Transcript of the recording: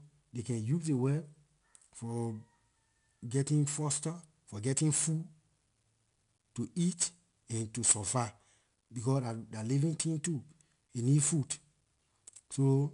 they can use web for getting foster for getting food to eat and to survive because dah living thing too it need food so